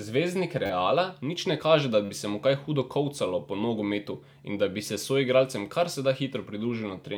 Zvezdnik Reala nič ne kaže, da bi se mu kaj hudo kolcalo po nogometu in da bi se soigralcem kar se da hitro pridružil na